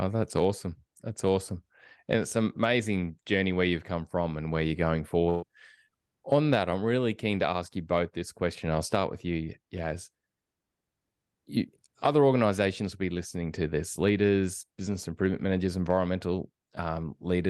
Oh, that's awesome that's awesome. And it's an amazing journey where you've come from and where you're going forward. On that, I'm really keen to ask you both this question. I'll start with you, Yaz. You, other organizations will be listening to this leaders, business improvement managers, environmental um, leaders.